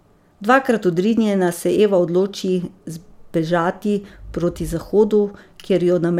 Dvakrat odrinjena se Eva odloči zbežati proti zahodu, kjer jo na